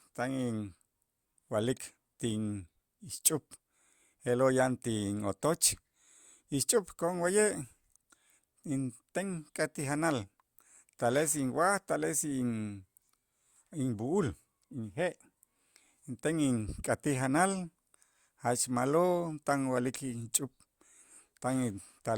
tan inwa'lik tin ixch'up je'lo' yan tin otoch ixch'up ko'on wa'ye', inten ka' ti janal tales inwaj tales in- inb'u'ul, inje' inten ink'atij janal jach ma'lo' tan inwa'lik ixch'up tan intales